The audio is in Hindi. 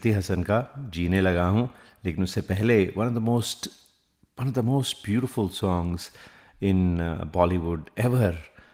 हसन का जीने लगा हूँ लेकिन उससे पहले one of the most one of the most beautiful songs in Bollywood ever